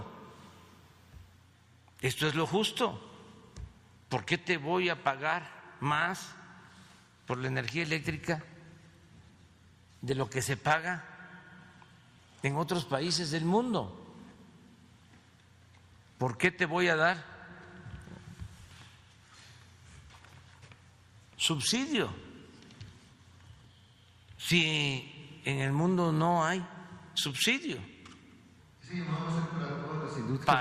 Esto es lo justo. ¿Por qué te voy a pagar más por la energía eléctrica de lo que se paga en otros países del mundo? ¿por qué te voy a dar subsidio si en el mundo no hay subsidio? Sí, vamos a